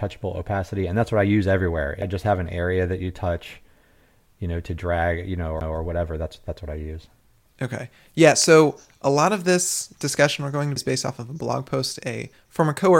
touchable opacity, and that's what I use everywhere. I just have an area that you touch, you know, to drag, you know, or whatever, that's that's what I use. Okay. Yeah. So a lot of this discussion we're going to is based off of a blog post a former coworker